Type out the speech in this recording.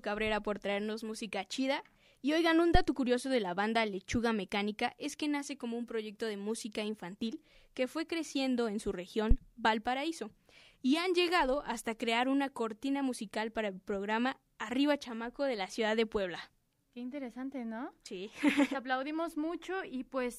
Cabrera por traernos música chida. Y oigan, un dato curioso de la banda Lechuga Mecánica es que nace como un proyecto de música infantil que fue creciendo en su región, Valparaíso, y han llegado hasta crear una cortina musical para el programa Arriba Chamaco de la ciudad de Puebla. Qué interesante, ¿no? Sí. Les pues aplaudimos mucho y pues